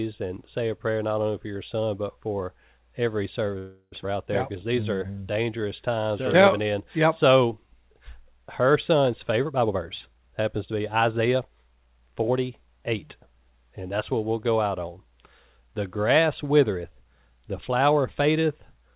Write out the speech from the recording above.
and say a prayer not only for your son, but for every service out there because yep. these are mm-hmm. dangerous times so, we're yep, living in. Yep. So her son's favorite Bible verse happens to be Isaiah 48. And that's what we'll go out on. The grass withereth, the flower fadeth,